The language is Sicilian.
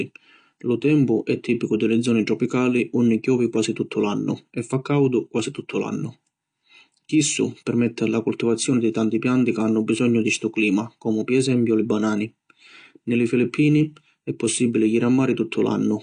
Lu tempu è tipicu di li zoni tropicali unni chiovi quasi tuttu l’annu e fa caudu quasi tuttu l’annu. Chissu permetti la cultivazioni di tanti pianti ca hannu bisognu di ‘stu clima comu pi esempiu li banani. Ni li Filippini è possibili jiri a mari tuttu l’annu